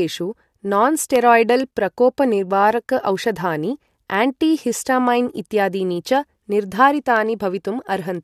nonsteroidal प्रकोप निवारक औषधानि, एण्टी हिस्टामाइन् इत्यादीनि च निर्धारितानि भवितुम् अर्हन्ति